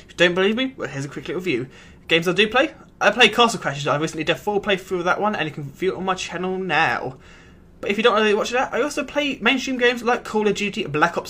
you don't believe me, well here's a quick little view. Games I do play, I play Castle Crashers, I recently did a full playthrough of that one and you can view it on my channel now. But if you don't really watch that, I also play mainstream games like Call of Duty, Black Ops